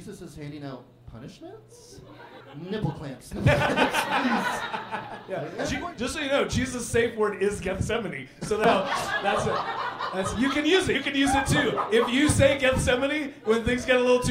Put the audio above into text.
is handing out punishments? Nipple clamps. yeah. Just so you know, Jesus' safe word is Gethsemane. So that's how. That's it. That's, you can use it. You can use it too. If you say Gethsemane when things get a little too